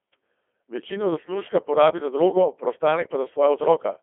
Večino zaslužka porabi za drogo, preostanek pa za svoja otroka.